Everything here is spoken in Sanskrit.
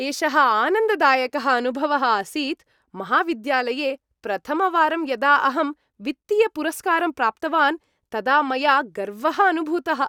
एषः आनन्ददायकः अनुभवः आसीत् । महाविद्यालये प्रथमवारं यदा अहं वित्तीयपुरस्कारं प्राप्तवान् तदा मया गर्वः अनुभूतः।